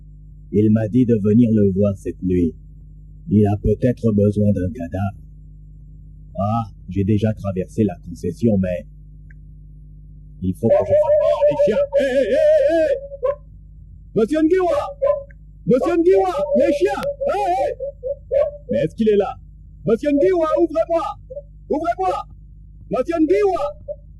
Il m'a dit de venir le voir cette nuit. Il a peut-être besoin d'un cadavre. Ah, j'ai déjà traversé la concession, mais... Il faut que je... Monsieur Ngiwa Monsieur Ndiwa, les chiens Hé, ah, hey, eh. Mais est-ce qu'il est là Monsieur Ndiwa, ouvrez-moi Ouvrez-moi Monsieur Ndiwa